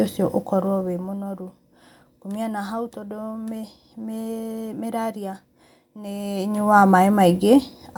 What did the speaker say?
ũcio ũkorwo wĩ mũnorũ, kũmĩa na haũ tondũ mĩ mĩraria nĩ ĩnyũaga maĩ maingĩ